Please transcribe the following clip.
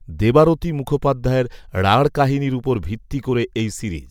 দেবারতি মুখোপাধ্যায়ের ‘রাঁঢ় কাহিনির' ওপর ভিত্তি করে এই সিরিজ